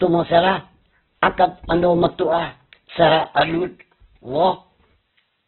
mosera akat ando metua sera edut wo